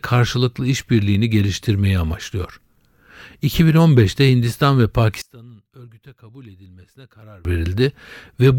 karşılıklı işbirliğini geliştirmeyi amaçlıyor. 2015'te Hindistan ve Pakistan'ın örgüte kabul edilmesine karar verildi ve